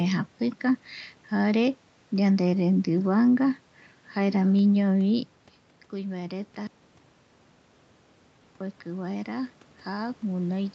ñanerejapika jare yanderendivahga jaeramiñovi kui, baeretai oeki vaera ja guinoi yave